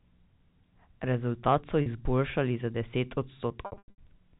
Rezultat so izboljšali za deset odstotkov.